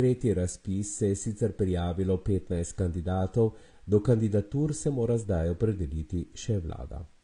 tretji razpis se je sicer prijavilo petnajst kandidatov, do kandidatur se mora zdaj opredeliti še vlada.